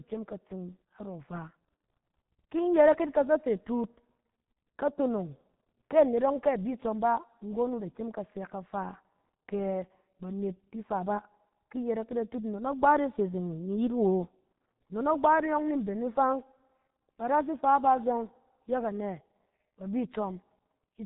kyem ka tse arɔ ifa. Ki in yɛrɛk it kazatse tut, ka tosong, kɛ anet ɔng ke a bi tsɔm bá, nggon wu da kyem ka sɛ ka fa kɛ banet di fa bá. Ki i yɛrɛk it atut, nnon agbaat e se zeng ni yit awo. Nnon agbaat e yɔng ni mben ifang, ba ras ifa bá zɔng, yak anɛ? Ba bi tsɔm.